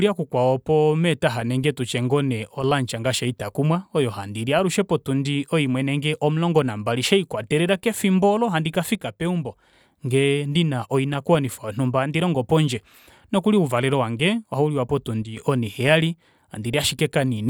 kukwao opomeetaxa ile tutye o lunch ngaashi haitakumwa oyo handiili alushe potundi oimwe nenge omulongo nambali shelikwatelela kefimbo oolo handi kafika peumbo ngee ndina oinakuwanifwa yonumba handi longo pondje nokuli ouvalelo wange ohauliwa potundi oniheyali handili ashike kanini